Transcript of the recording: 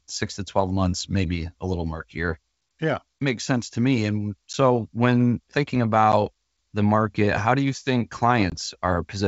six to twelve months, maybe a little murkier. Yeah, makes sense to me. And so when thinking about the market, how do you think clients are